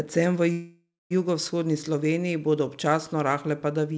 Predvsem v jugovzhodni Sloveniji bodo občasno rahle padavine.